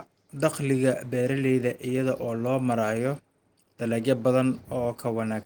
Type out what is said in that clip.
dakhliga beeralayda iyada oo loo marayo dalagyo badan oo ka wanaagsan.